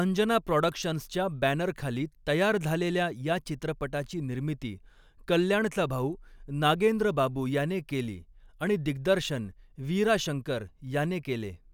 अंजना प्रॉडक्शन्स'च्या बॅनरखाली तयार झालेल्या या चित्रपटाची निर्मिती कल्याणचा भाऊ नागेंद्र बाबू याने केली आणि दिग्दर्शन वीरा शंकर याने केले.